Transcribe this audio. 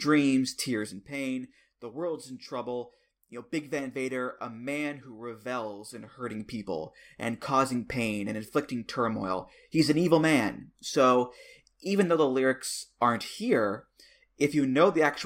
dreams, tears and pain. The world's in trouble. You know, Big Van Vader, a man who revels in hurting people and causing pain and inflicting turmoil. He's an evil man. So, even though the lyrics aren't here, if you know the actual